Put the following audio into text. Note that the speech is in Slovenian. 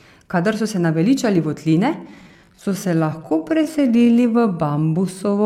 Kadar so se naveličali votline, so se lahko preselili v bambusovo